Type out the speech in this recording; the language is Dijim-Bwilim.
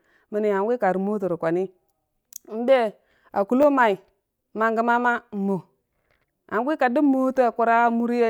mənni hanguwi ka rə mwote rə kwani n'be a kullo, maai gəma n'mwo, hanguwi ka bəb mwote a kura, a mura